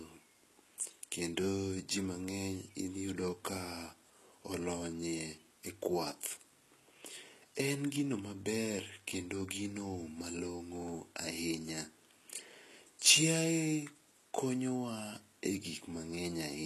kendo jii mang'eny iyudo ka olonye e kwath. En gino maber, kendo gino malong'o ahinya. Chiaye konyowa e gikma ng'eny